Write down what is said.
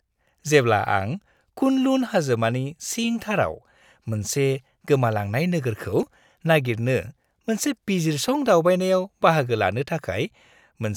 जेब्ला आं कुन-लुन हाजोमालानि सिंथाराव मोनसे गोमालांनाय नोगोरखौ नागिरनो मोनसे बिजिरसं-दावबायनायाव बाहागो लानो थाखाय